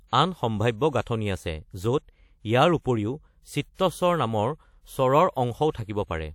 আন সম্ভাৱ্য গাঁথনি আছে, য’ত ইয়াৰ উপৰিও চিত্তস্বৰ নামৰ স্বৰৰ অংশও থাকিব পাৰে।